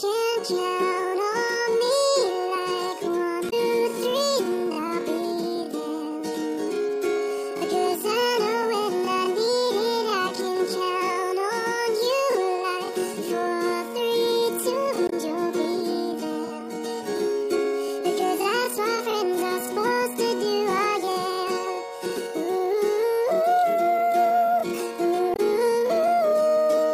can't yell.